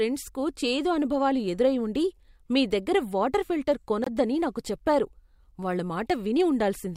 ఫ్రెండ్స్కు చేదు అనుభవాలు ఎదురై ఉండి, మీ దగ్గర వాటర్ ఫిల్టర్ కొనొద్దని నాకు చెప్పారు. వాళ్ళ మాట విని ఉండాల్సింది.